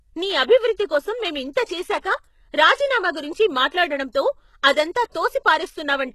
నీ అభివృద్ధి కోసం మేం ఇంత చేసాక, రాజీనామా గురించి మాట్లాడటంతో అదంతా తోసిపారేస్తున్నావంటే